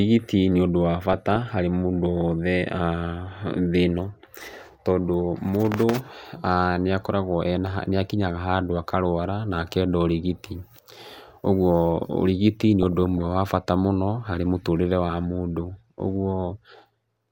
Ũrigiti nĩ ũndũ wa bata harĩ mũndũ wothe thĩ ĩno, tondũ mũndũ nĩ akoragwo ena, nĩ akinyaga handũ akarũara akenda ũrigiti. Ũguo, ũrigiti nĩ ũndũ ũmwe wa bata mũno harĩ mũtũũrĩre wa mũndũ. Ũguo,